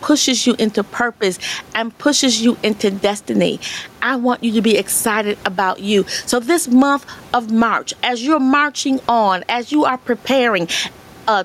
pushes you into purpose and pushes you into destiny. I want you to be excited about you. So, this month of March, as you're marching on, as you are preparing, uh,